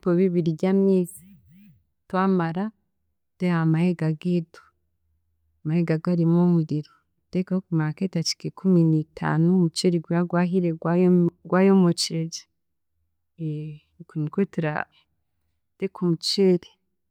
bibiri by'amiizi, twamara tute aha mahega giitu, amahega garimu omuriro tuteekeho kumara nk'edakiika ikuminiitaano omuceeri guraba gwahiire gwayomo gwayomookire gye, okwe nikwe turateeka omuceeri.